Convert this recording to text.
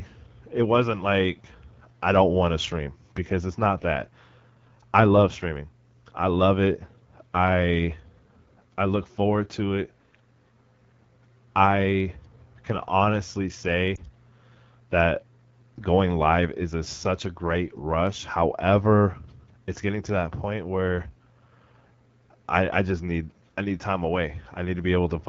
it wasn't like I don't want to stream because it's not that. I love streaming. I love it. I I look forward to it. I can honestly say that going live is a, such a great rush. However, it's getting to that point where I, I just need I need time away. I need to be able to